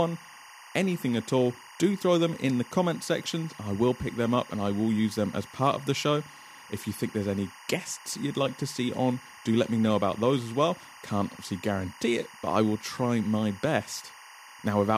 anything at all, do throw them in the comment sections. I will pick them up and I will use them as part of the show. If you think there's any guests you'd like to see on, do let me know about those as well. Can't obviously guarantee it, but I will try my best. Now, without